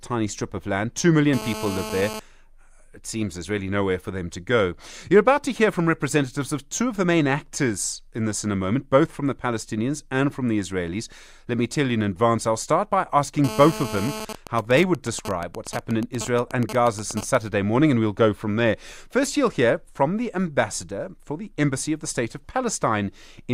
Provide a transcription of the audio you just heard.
tiny strip of land. Two million people live there it seems there's really nowhere for them to go. You're about to hear from representatives of two of the main actors in this in a moment, both from the Palestinians and from the Israelis. Let me tell you in advance, I'll start by asking both of them how they would describe what's happened in Israel and Gaza since Saturday morning, and we'll go from there. First, you'll hear from the ambassador for the Embassy of the State of Palestine